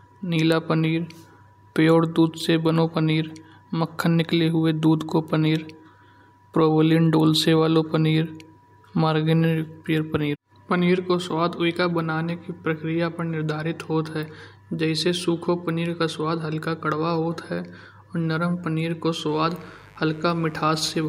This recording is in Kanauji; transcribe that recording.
नीला पनीर, पूरे दूध से बना पनीर, मक्खन निकाले हुए दूध का पनीर। प्रोवोलियन डोले से वाले पनीर, मार्गानो पनीर पनीर को स्वाद को बनाने की प्रक्रिया पर निर्धारित होता है। जैसे सुखो पनीर का स्वाद हल्का कड़वा होता है और नरम पनीर का स्वाद हल्का मिठास से